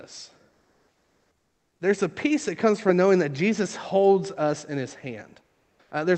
Jesus. There's a peace that comes from knowing that Jesus holds us in his hand. Uh, there's